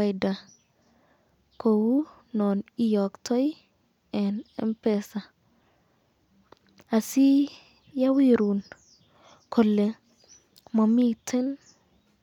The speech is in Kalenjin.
kawaida kou non iyoktoi eng Mpesa asi yewirun kole mamiten